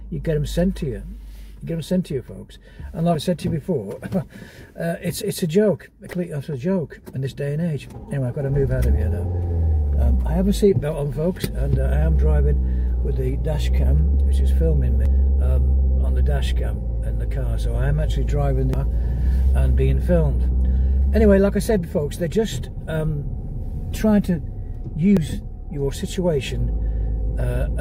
you get them sent to you get them sent to you folks and like said to you before uh, it's it's a joke a complete utter joke in this day and age anyway I've got to move out of here now um, I have a seatbelt on folks and uh, I am driving with the dash cam which is filming me um, on the dash cam in the car so I am actually driving the car and being filmed anyway like I said folks they're just um, trying to use your situation uh,